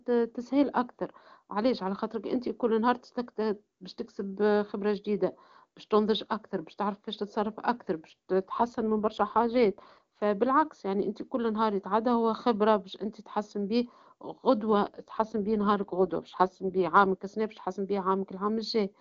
تت-تسهيل أكثر، علاش على خاطرك أنت كل نهار تستك باش تكسب آآ خبرة جديدة، باش تنضج أكثر، باش تعرف أيش تتصرف أكثر، باش تحسن من برشا حاجات، فبالعكس يعني أنت كل نهار يتعدى هو خبرة باش أنت تحسن بيه، وغدوة تحسن بيه نهارك غدوة بيش تحسن بيه عامك هالسنا بيش تحسن بيه عامك العام الجاي